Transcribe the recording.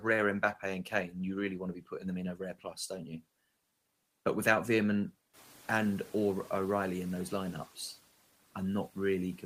rare Mbappe and Kane, you really want to be putting them in a rare plus, don't you? But without Veerman and or O'Riley in those lineups are not really